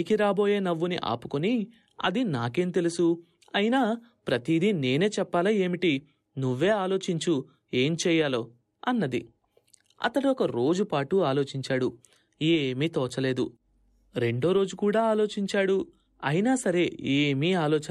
పైకి రాబోయే నవ్వుని ఆపుకుని అది నాకేం తెలుసు అయినా ప్రతిదీ నేనే చెప్పాలా ఏమిటి నువ్వే ఆలోచించు ఏం చేయాలో అన్నది అతడు ఒక రోజు పాటు ఆలోచించాడు ఏమీ తోచలేదు రెండో రోజు కూడా ఆలోచించాడు అయినా సరే ఏమీ ఆలోచన